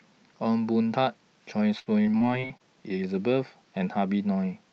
Ong Boon Tat Choy Su Moi Elizabeth and Habib Noh